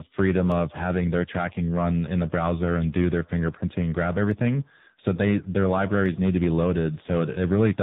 freedom of having their tracking run in the browser and do their fingerprinting, grab everything. So they their libraries need to be loaded. So it, it really